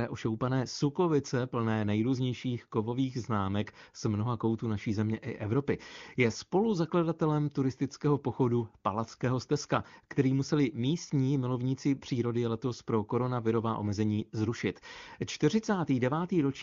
ošoupané sukovice plné nejrůznějších kovových známek z mnoha koutů naší země i Evropy. Je spoluzakladatelem turistického pochodu Palackého stezka, který museli místní milovníci přírody letos pro koronavirová omezení zrušit. 49. ročník